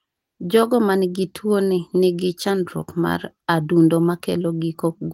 Jogo man gi tuo ni nigi chandruok mar adundo makelo giko